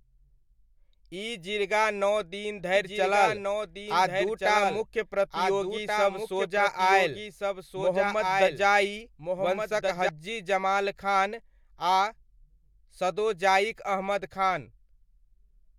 ई जिर्गा नौ दिन धरि चलल आ दू टा मुख्य प्रतियोगीसब सोजा आयल, मोहम्मदजाइ वंशक हज्जी जमाल खान आ सदोजाइक अहमद खान।